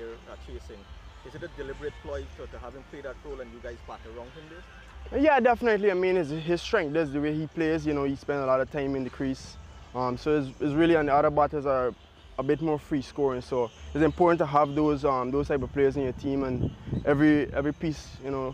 there, uh, chasing. Is it a deliberate ploy to, to have him play that role and you guys bat around him there? Yeah, definitely. I mean, it's his strength. That's the way he plays. You know, he spends a lot of time in the crease. Um, so it's, it's really, and the other batters are a bit more free scoring. So it's important to have those um, those type of players in your team and every every piece you know